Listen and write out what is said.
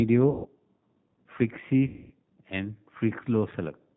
Meadow Friskies and Frisolac